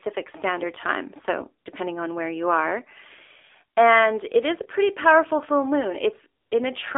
Pacific Standard Time, so depending on where you are. And it is a pretty powerful full moon. It's in a